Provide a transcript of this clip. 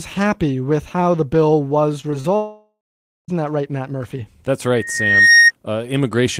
happy with how the bill was resolved, Isn't that right, Matt Murphy? That's right, Sam. Uh, immigration